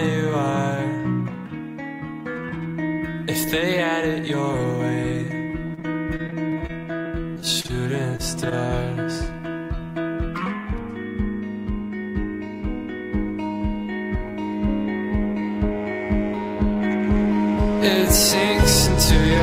you are. If they had it your way, shooting stars. It sinks into your